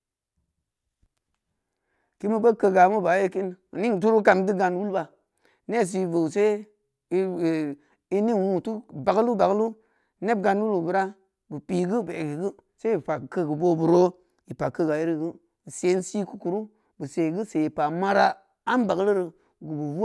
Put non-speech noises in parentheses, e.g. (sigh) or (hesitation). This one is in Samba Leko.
kein beu boo kega meuba ye kin ning turu kam teu gan wul ba ne si vouse in (hesitation) in ning wul’u teu bagalu bagalu neb gan wulbe bura beu pii geu beu ege geu beu pa kege boro beu ro beu pa kegayei geu beu seen si keu kuru beu sei geu sei pa ara am bagaleru wuu beu